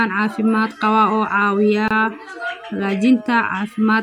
caafimaad qaba oo caawiya hagaajinta caafimaadka